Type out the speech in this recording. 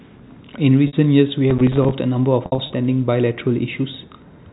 in recent years we have resolved A number of outstanding bilateral issues